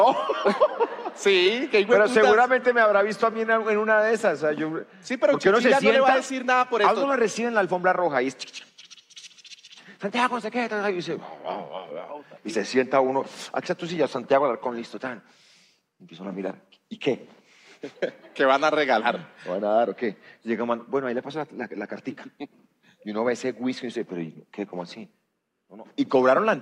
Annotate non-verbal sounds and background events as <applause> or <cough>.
No. <laughs> sí, que Pero seguramente me habrá visto a mí en una de esas. Sí, pero que se no le va a decir nada por eso. Algo lo en la alfombra roja y es... Santiago, se queda. qué, y, dice, Y se sienta uno, aquí a tu silla, Santiago Alarcón, listo, tan. Empiezan a mirar, ¿y qué? <laughs> ¿Qué van a regalar. van a dar o qué? Llega man, bueno, ahí le pasa la, la- cartica. Y uno ve ese whisky y dice, pero ¿qué? ¿Cómo así? Y cobraron la